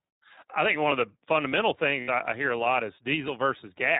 I think one of the fundamental things I, I hear a lot is diesel versus gas.